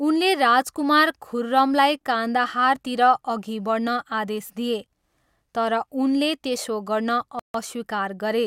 उनले राजकुमार खुर्रमलाई कान्दाहारतिर अघि बढ्न आदेश दिए, तर उनले त्यसो गर्न अस्वीकार गरे।